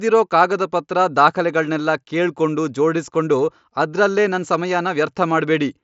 ಕಾಗದಪತ್ರ, ದಾಖಲೆಗಳ್ನೆಲ್ಲ ಕೇಳ್ಕೊಂಡು, ಜೋಡುಸ್ಕೊಂಡು ಅದ್ರಲ್ಲೇ ನನ್ ಸಮಯನ ವ್ಯರ್ಥ ಮಾಡ್ಬೇಡಿ.